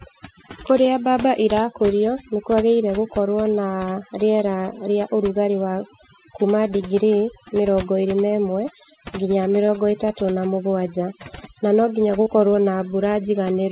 Kũrĩa mbamba irakũrĩo nĩ kwagĩrĩirwo gũkorwo na rĩera rĩa ũrugarĩ wa kuma ndigiri mĩrongo ĩrĩ na ĩmwe ngina mĩrongo ĩtatũ na mũgwanja. Na no nginya gũkorwo na mbura njiganĩru